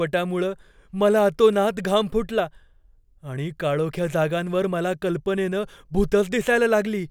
भयपटामुळं मला अतोनात घाम फुटला आणि काळोख्या जागांवर मला कल्पनेनं भुतंच दिसायला लागली.